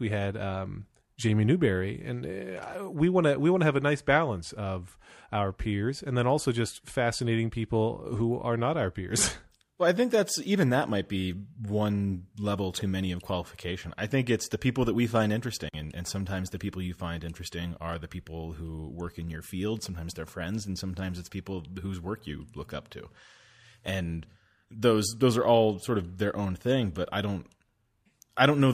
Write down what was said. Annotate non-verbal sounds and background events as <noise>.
we had um, Jamie Newberry, and uh, we want to we want to have a nice balance of our peers, and then also just fascinating people who are not our peers. <laughs> Well, I think that's even that might be one level too many of qualification. I think it's the people that we find interesting, and, and sometimes the people you find interesting are the people who work in your field. Sometimes they're friends, and sometimes it's people whose work you look up to, and those those are all sort of their own thing. But I don't I don't know